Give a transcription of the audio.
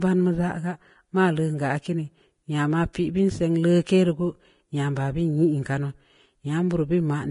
ban nii rara ma le ga kii nii ya ma pəə bəən sang kii rugue yam ba be ye iin ka nu'u yam buru be ma